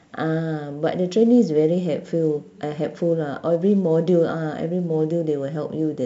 ah but the training is very helpful uh helpful lah every module ah every module they will help you with